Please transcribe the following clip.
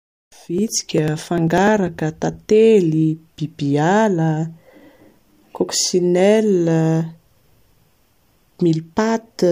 Vitsika, fangaraka, tantely, biby ala, coxinelle, mille pattes